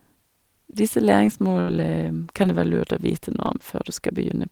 Disse læringsmål kan det være lurt å vite noe om før du skal begynne